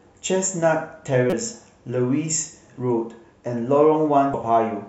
Chestnut Terrace Lewis Road and Lorong One Toa Payoh